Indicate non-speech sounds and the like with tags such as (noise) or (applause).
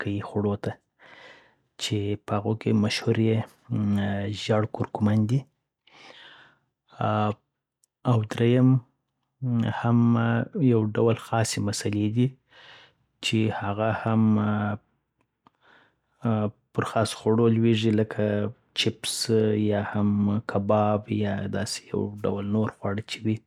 ورکوی خوړو ته چی په هغو کی مشهور یی ژیر کورکمن دی اا (noise) دریم: هم یو ډول خاصی مسلی دی چی هغه هم مه اا پر خاصو خوړو لویږی لکه چیپس یا هم کباب یا داسی یو ډول نور خواړه چی وی